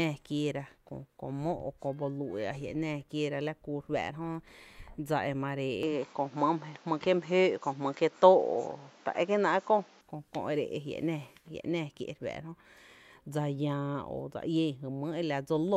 jnáá kiééra kö mó o köö boluu’ e a jia’ ‘náá kieera la kú re fáá’ra jö dsa i la kuro’ ma re éé’ kö jmý’ kie’ my jöö’, kö jmý’ kié’ tóó’ o ta é kie’ náá’ köö kö e re éé’ e jia’ ‘náá kié’ re fáá’ra jö dsa llⱥⱥ o dse ién jy jmýý e la dsoo